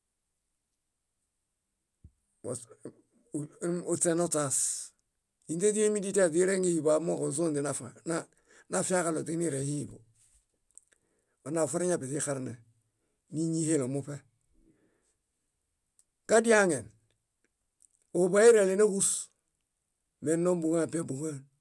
posk u- ośenośaas. Ínźeźemedĩ tiare źirengẽ híiḃo amooġo ózonźe nafa nafiaġaɭo źinire híiḃo. Onaforeñapi źinixarene, níñihelom muṗe. Kadiaŋe, óḃaerale náġus. Me nombuġo áan piabuġo áan.